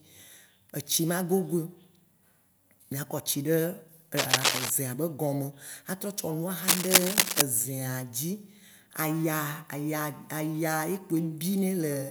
etsi ma gogoe. Mìa kɔ tsi ɖe ezea be gɔme atrɔ tsɔ nu aha ɖe ezea dzi, aya- aya- aya ye kpoe binɛ le